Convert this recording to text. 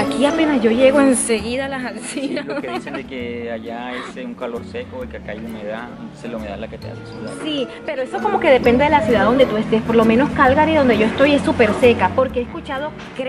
aquí apenas yo llego enseguida a las alcinas. Sí, lo que dicen de que allá es un calor seco y que acá hay humedad, es la humedad la que te hace sudar. Sí, pero eso como que depende de la ciudad donde tú estés, por lo menos Calgary donde yo estoy es súper seca, porque he escuchado,